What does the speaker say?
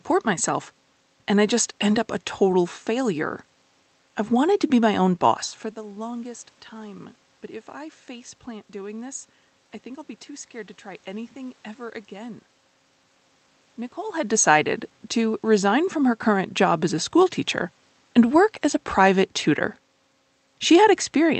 support myself and I just end up a total failure? I've wanted to be my own boss for the longest time, but if I faceplant doing this, I think I'll be too scared to try anything ever again. Nicole had decided to resign from her current job as a schoolteacher and work as a private tutor she had experience